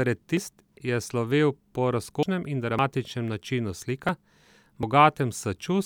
portretist je slovel po razkošnem in dramatičnem načinu slikanja, bogatem s